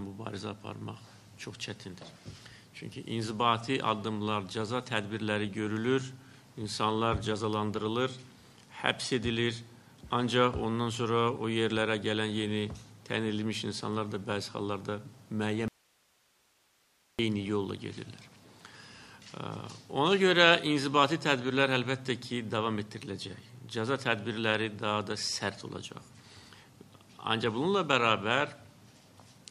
mübarizə aparmaq çox çətindir. Çünki inzibati addımlar, cəza tədbirləri görülür, insanlar cəzalandırılır, həbs edilir. Ancaq ondan sonra o yerlərə gələn yeni təyin edilmiş insanlar da bəzi hallarda müəyyən eyni yolla gedirlər. Ona görə inzibati tədbirlər əlbəttə ki, davam etdiriləcək. Cəza tədbirləri daha da sərt olacaq. Ancaq bununla bərabər